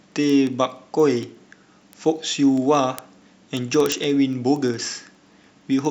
Tay Bak Koi Fock Siew Wah and George Edwin Bogaars we hope